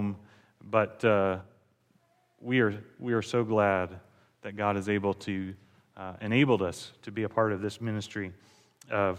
but uh, we, are, we are so glad that God is able to uh, enabled us to be a part of this ministry of